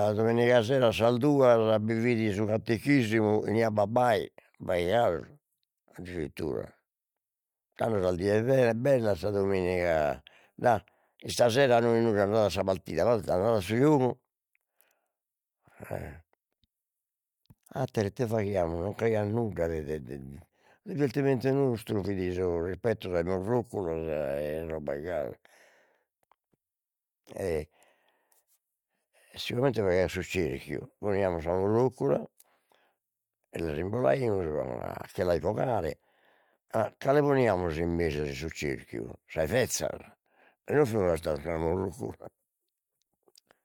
sa dominiga sera a sas duas bi fit su catechisimu, 'eniat babbai addirittura, tando sa dies bellas, sa dominiga istasera no est nudda andade a sa paltida, forza andade a su giogu atteru ite faghiamus nocch'aiat nudda, de de de su diveltimentu nostru fit sos ripeto sas morroculas e robas gasi e si comente faghian su cerchiu poniamus sa morrocula e las imbolaimus a che las bogare, cale poniamus in mesu in su cerchiu, sas bezzas si no fimus restados chena morrocula